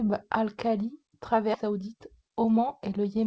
Rub'al-Khali traverse Saoudite, Oman et le